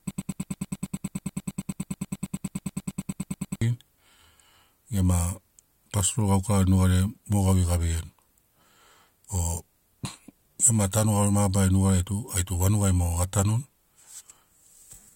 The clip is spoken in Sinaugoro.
vinirini ema pastrol gaukara nugariai mo gauvei ga veiani o gema tanu garori mabarari nugariai tu gai tu vanugai mo ga tanuni